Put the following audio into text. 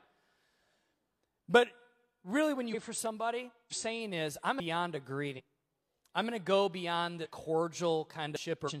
But really, when you for somebody, saying is, I'm beyond a greeting I'm going to go beyond of cordial kind friendship relationship